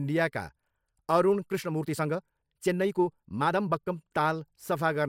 इन्डियाका अरुण कृष्णमूर्तिसँग चेन्नईको मादामबक्कम ताल सफा